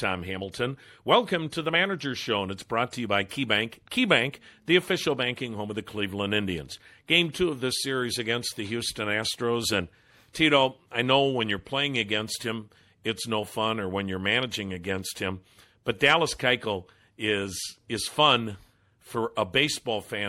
Tom Hamilton. Welcome to the Manager Show, and it's brought to you by KeyBank. KeyBank, the official banking home of the Cleveland Indians. Game two of this series against the Houston Astros. And Tito, I know when you're playing against him, it's no fun, or when you're managing against him, but Dallas Keuchel is is fun for a baseball fan